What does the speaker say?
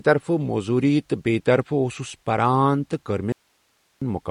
طرفہٕ موٚضوٗرۍ تہٕ بیٚیہِ طرفہٕ اوسُس پران تہِ کٔر مےٚ